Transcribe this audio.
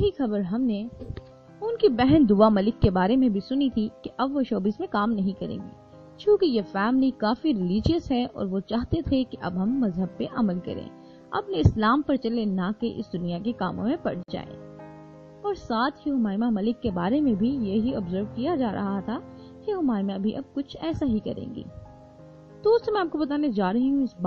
खबर हमने उनकी बहन दुआ मलिक के बारे में भी सुनी थी कि अब वो शोबिस में काम नहीं करेंगी क्योंकि ये फैमिली काफी रिलीजियस है और वो चाहते थे कि अब हम मजहब पे अमल करें अपने इस्लाम पर चले ना कि इस दुनिया के कामों में पड़ जाए और साथ ही हुमायमा मलिक के बारे में भी यही ऑब्जर्व किया जा रहा था कि हुमायमा भी अब कुछ ऐसा ही करेंगी तो उस आपको बताने जा रही हूँ इस